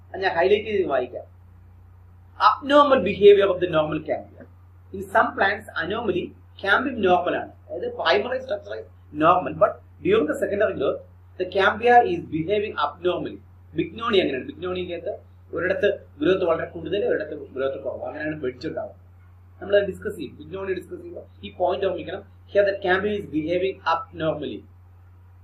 ഞാൻ ഹൈലൈറ്റ് ചെയ്ത് വായിക്കാം abnormal behaviour of the normal cambia in some plants anomaly cambium normal ആണ് അതായത് primary structure normal but during the secondary growth the cambia is behaving abnormally Bignonia അങ്ങനെയാണ് ബിഗ്നോണിയിലേക്ക് ഒരിടത്ത് growth വളരെ കൂടുതൽ ഒരിടത്ത് ഗ്രോത്ത് കുറവ് അങ്ങനെയാണ് വെടിച്ചുണ്ടാവുക നമ്മൾ ഡിസ്കസ് ചെയ്യും ബിഗ്നോണി ഡിസ്കസ് ചെയ്യുമ്പോൾ ഈ പോയിന്റ് ഓർമ്മിക്കണം here the cambia is behaving abnormally